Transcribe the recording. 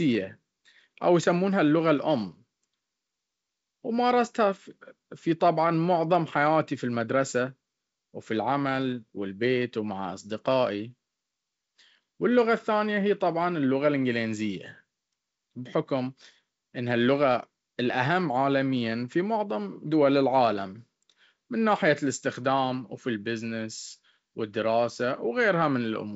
أو يسمونها اللغة الأم ومارستها في طبعا معظم حياتي في المدرسة وفي العمل والبيت ومع أصدقائي واللغة الثانية هي طبعا اللغة الانجليزية: بحكم انها اللغة الأهم عالميا في معظم دول العالم من ناحية الاستخدام وفي البزنيس والدراسة وغيرها من الامور.